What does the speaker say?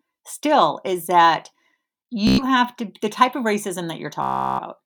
still is that you have to, the type of racism that you're talking about,